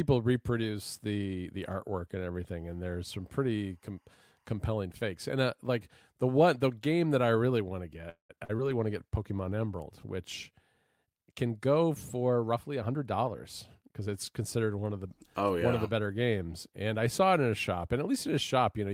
people reproduce the the artwork and everything, and there's some pretty com- compelling fakes. And uh, like the one the game that I really want to get, I really want to get Pokemon Emerald, which can go for roughly a hundred dollars because it's considered one of the oh, yeah. one of the better games. And I saw it in a shop, and at least in a shop, you know,